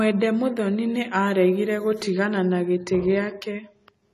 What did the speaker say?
Mwende Muthoni nĩ aaregire gũtigana na gĩtĩ gĩake.